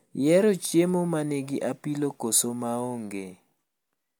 Ihero chiemo manigi apilo koso maonge?